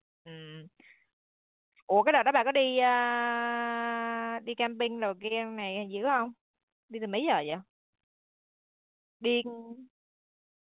ừ. ủa cái đợt đó bà có đi à, đi camping đầu kia này dữ không đi từ mấy giờ vậy đi